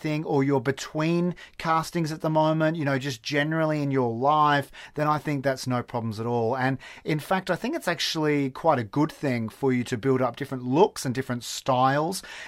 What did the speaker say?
anything or you're between castings at the moment, you know, just generally in your life, then I think that's no problems at all. And in fact, I think it's actually quite a good thing for you to build up different looks and different styles.